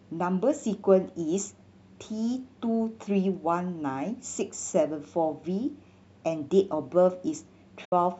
number sequence is T two three one nine six seven four V and date of birth is twelve